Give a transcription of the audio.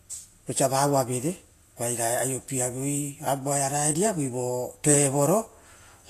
vosia vaou avere voia raieavoi vo aiopato